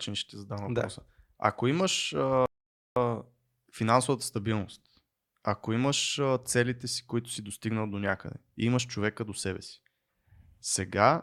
начин ще ти задам въпроса. Да. Ако имаш а, финансовата стабилност, ако имаш целите си, които си достигнал до някъде и имаш човека до себе си, сега